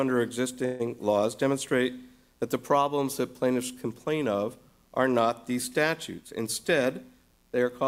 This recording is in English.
under existing laws demonstrate that the problems that plaintiffs complain of are not these statutes. Instead, they are